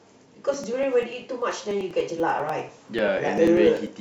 cause durian when you eat too much then you get jelak right like ugh